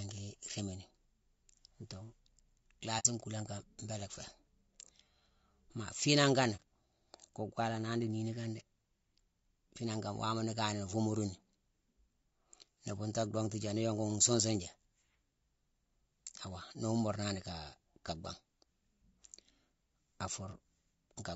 ringi réémini. Antongh lhaasi nkulane kane, mbééla fé. Maa fiinangh kanack, kune gwalanani di niini kane dé. Fiinangh kama, waama nu kayeni, nu foomaruni, nu bunta donghtu ja, nu yongughi nsunsune ja, awaa nu wumburnani kaa bhangh. A fur, nkaa